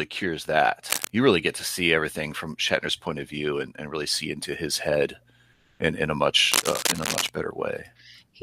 cures that. You really get to see everything from Shatner's point of view and, and really see into his head in, in a much uh, in a much better way. He